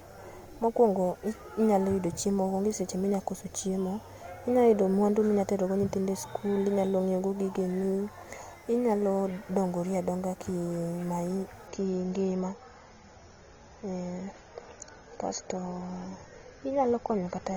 ,mokuongo inyalo yudo chiemo, onge seche minyalo koso chiemo, inyalo yudo mwandu minyalo tero go nyithindo e skul, inyalo nyiewogo gigeni, inyalo dongori adonga ki maisha ki ngima, eeh, kasto inyalo konyo kata